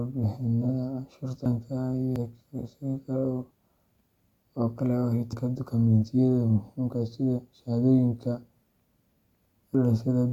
warbixinnada canshuuraha deegaanka, iyo sidoo kale helitaanka dukumentiyada muhiimka ah sida shahaadooyinka dhalashada,